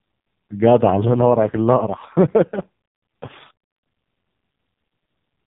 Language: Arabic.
جدع الله ينور عليك اللي اقرع